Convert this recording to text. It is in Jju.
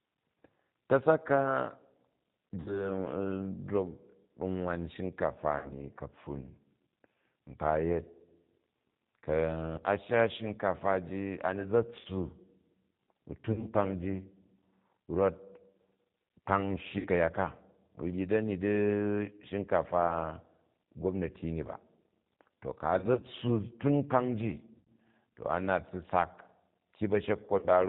Kasak ka n drok u wan shinkafa ni kapfun nkpa yet, a shya shinkafa ji, a̱ ni za tssu, u tu kpang ji vot kpang u shyi ka̱yat ka, u̱ ryi dani di shinkafa gobnati ni ba. To ku̱ a za tssu u tin kpang, to a nat u̱ si sak, u tyyi ba̱sehkwot ba u